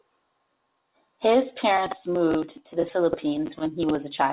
His parents moved to the Philippines when he was a